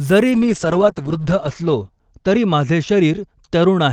जरी मी सर्वात वृद्ध असलो तरी माझे शरीर तरुण